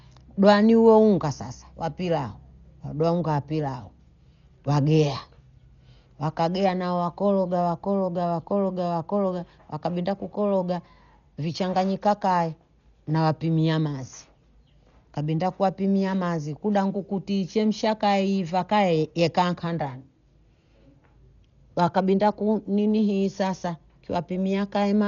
Dwani uuunga sasa, wapila uu. Dwaunga wapila uu. Wagea. Wakagea na wakologa, wakologa, wakologa, wakologa. Wakabinda kukologa, vichanga nyika kaa, na wapimia mazi. Wakabinda kuwapimia mazi, kudanguku kukutiche mshaka ee, fakaa ee, ee kankandani. Wakabinda kuninihi sasa, kiwapimia kaa ee